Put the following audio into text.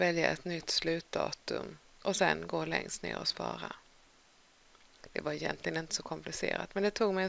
välja ett nytt slutdatum och sen gå längst ner och spara. Det var egentligen inte så komplicerat men det tog mig en